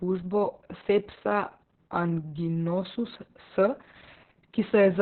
okužbo Sepsa anginosus S, ki se je